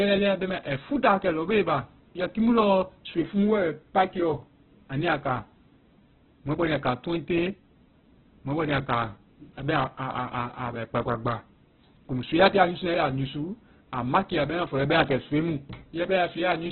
lia, lia lia-ai futa wakɛ lɔbele ba iyɔ kiimu lɔ soii fumu mu bɛ paikiɛ ɔ, anu ya ka. Mɔɛbɔnu ya ka twenty. Mɔɛbɔnu ya ka-bɛma a, a, a, bɛ gbagba, gbagba. Komu soiiɛ, ya tiie a yusu na, i ya yusu a maki ya, i ma fɔ bɛma soii mu. Bɛma soiiɛ ya